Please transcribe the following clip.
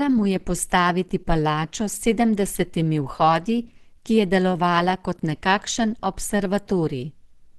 mu je postaviti palačo s sedemdesetimi vhodi, ki je delovala kot nekakšen observatorij.